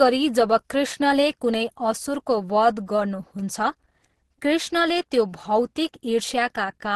जब कृष्णले कुनै असुरको वध गर्नुहुन्छ, कृष्णले त्यो भौतिक ईष्र्याका